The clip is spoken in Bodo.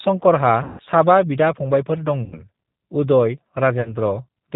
"शंकरहा साबा बिदा-फंबायफोर दंमोन, उदय, राजेन्द्र,